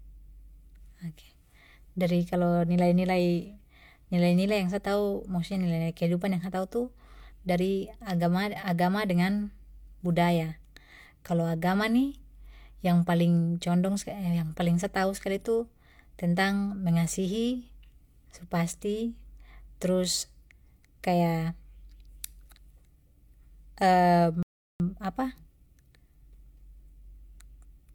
Oke dari kalo nilai nilai, nilai nilai yang sa tahu maksudnya nilai nilai kehidupan yang sa tahu tu dari agama-agama dengan budaya, kalo agama ni yang paling condong yang paling tahu skali tu tentang mengasihi su pasti trus kaya